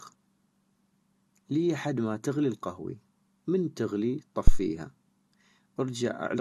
لي حد ما تغلي القهوي، من تغلي طفيها، ارجع اعلق